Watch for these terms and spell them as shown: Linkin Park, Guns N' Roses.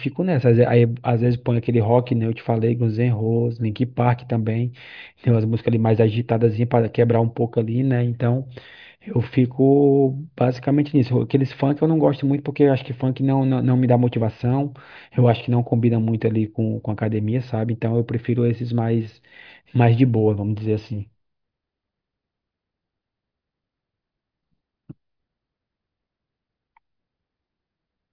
fico nessa. Às ve- Aí, às vezes põe aquele rock, né? Eu te falei, Guns N' Roses, Linkin Park também. Tem umas músicas ali mais agitadas para quebrar um pouco ali, né? Então, eu fico basicamente nisso. Aqueles funk eu não gosto muito porque eu acho que funk não, não, não me dá motivação. Eu acho que não combina muito ali com, com academia, sabe? Então, eu prefiro esses mais, mais de boa, vamos dizer assim.